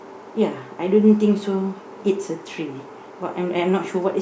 ya I don't think so it's a tree but I'm not sure what is